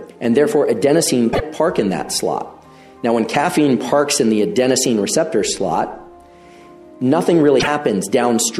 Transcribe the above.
and therefore adenosine can't park in that slot. Now, when caffeine parks in the adenosine receptor slot, nothing really happens downstream